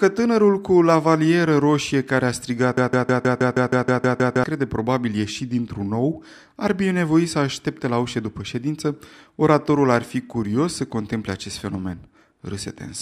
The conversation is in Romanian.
tânărul cu lavalieră roșie care a strigat crede probabil ieșit dintr-un nou, ar binevoie să aștepte la ușe după ședință, oratorul ar fi curios să contemple acest fenomen. Râsete în